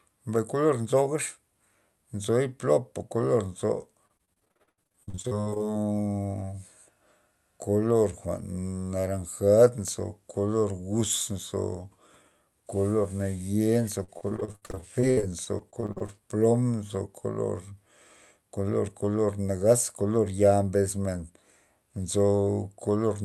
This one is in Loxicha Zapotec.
mbay kolor nzojax, nzoy plola kolor nzo- nzo kolor jwa'n naranjad nzo kolor gus nzo kolor naye' nzo kolor kafe nzo kolor plom nzo kolor- kolor- kolor nagaz kolor ya mbes men nzo kolor